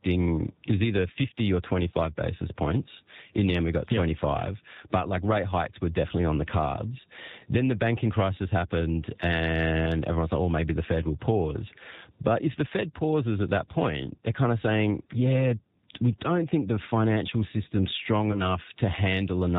expecting, it was either 50 or 25 basis points. In the end, we got 25. Yep. But like rate hikes were definitely on the cards. Then the banking crisis happened and everyone's like, oh, maybe the Fed will pause. But if the Fed pauses at that point, they're kind of saying, yeah, we don't think the financial system's strong enough to handle another